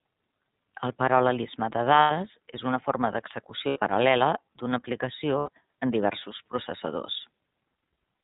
El paral·lelisme de dades és una forma d’execució paral·lela d’una aplicació en diversos processadors.